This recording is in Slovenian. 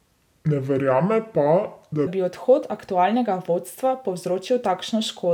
Ne verjame pa, da bi odhod aktualnega vodstva povzročil takšno škodo.